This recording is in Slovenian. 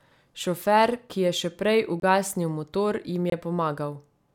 Šofer, ki je še prej ugasnil motor, jim je pomagal.